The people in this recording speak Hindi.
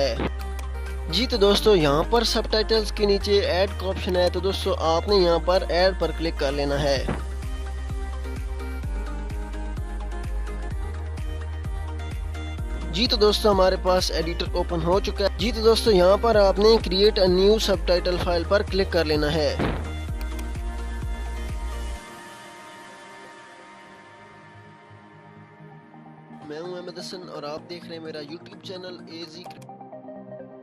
है जी तो दोस्तों यहाँ पर सब टाइटल्स के नीचे ऐड का ऑप्शन है तो दोस्तों आपने यहाँ पर ऐड पर क्लिक कर लेना है जी तो दोस्तों हमारे पास एडिटर ओपन हो चुका है जी तो दोस्तों यहाँ पर आपने create a new sub file पर क्लिक कर लेना है मैं हूं अहमद हसन और आप देख रहे हैं मेरा YouTube चैनल एजी जी